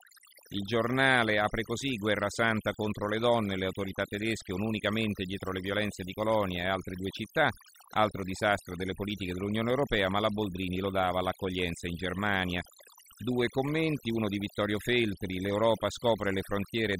Il giornale apre così, guerra santa contro le donne, le autorità tedesche unicamente dietro le violenze di Colonia e altre due città, altro disastro delle politiche dell'Unione Europea, ma la Boldrini lo dava all'accoglienza in Germania. Due commenti, uno di Vittorio Feltri, l'Europa scopre le frontiere